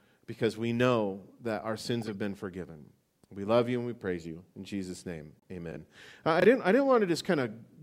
because we know that our sins have been forgiven. We love you and we praise you. In Jesus' name, amen. I, didn't, I didn't want to just kind of